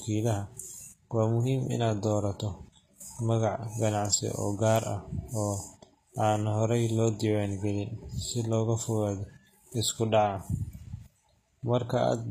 mulkiilaha. Waa muhiim inaad doorato magac ganacsi oo gaar ah oo aan horey loo diiwaangelin si looga fogaado isku dhac. Marka aad